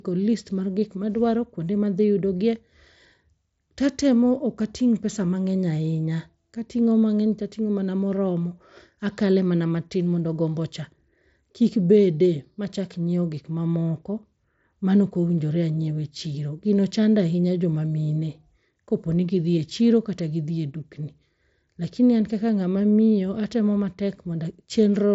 list mar gik madwaro, kwonde madhi yudogie, tatemo ok ating' pesa mang'eny ahinya. Kating'o mang'eny tating'o mana moromo akale mana matin mondo gombocha kik bede machak nyiewo gik mamoko manokowinjore anyiew e chiro. Gino chando ahinyo jomamine koponi gidhi e chiro kata gidhi e dukni. Lakini an kaka ng'ama miyo atemo matek mondo chenro